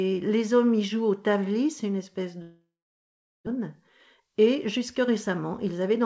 les hommes y jouent au tavli, c'est une espèce de backgammon. Et jusque récemment, ils avaient dans